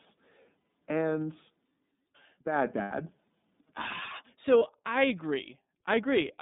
and bad, bad. Ah, so I agree. I agree